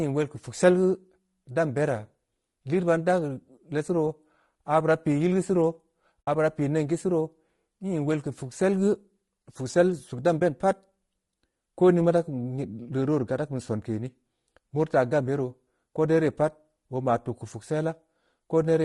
nying wol li keu puksel geu, dan beraa, ligeud beuraa ndaa keu lessu roo. aburaa, pii yilesuu roo, aburaa pii nen gisii roo, nying wol yi keu puksel geu, sug dan bed at, ko in ningma leu ruu woru gaa, da kuum sonke ni, meurii taa gam ye roo. ko de re pat oo maa tuu keu puksella. ko nere